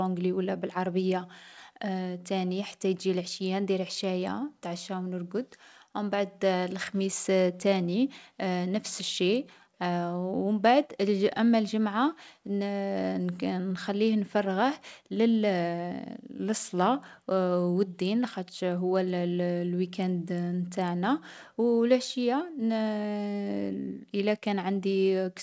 بالانجلي ولا بالعربية تاني حتى يجي العشية ندير عشايا نتعشى ونرقد. مبعد الخميس تاني، نفس الشي، ومبعد أما الجمعة ن-نخليه نفرغه ل- للصلاة و الدين، على خاطرش هو الويكند تاعنا والعشية الا كان عندي